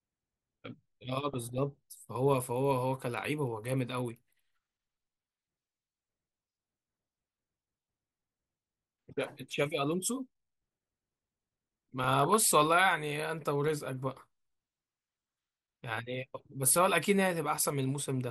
اه بالظبط فهو فهو هو كلعيب هو جامد قوي لا، تشافي الونسو ما بص والله يعني انت ورزقك بقى يعني بس هو الاكيد هي هتبقى احسن من الموسم ده